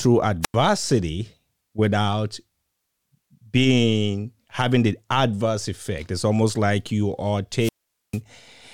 through adversity without being having the adverse effect. It's almost like you are